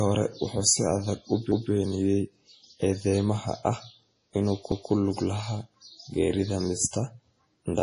hore, wuxuu si adag u beeniyay eedeymaha ah inuu ku lug lahaa geerida Mr